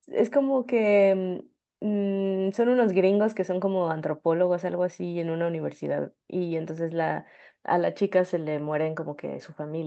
es como que mm, mm, son unos gringos que son como antropólogos, algo así, en una universidad. Y entonces la, a la chica se le mueren como que su familia.